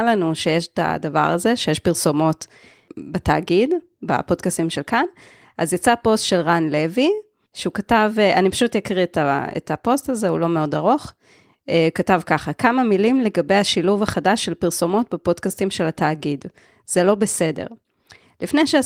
לנו שיש את הדבר הזה, שיש פרסומות בתאגיד, בפודקאסים של כאן, אז יצא פוסט של רן לוי, שהוא כתב, אני פשוט אקריא את הפוסט הזה, הוא לא מאוד ארוך. uh, כתב ככה, כמה מילים לגבי השילוב החדש של פרסומות בפודקאסטים של התאגיד. זה לא בסדר. לפני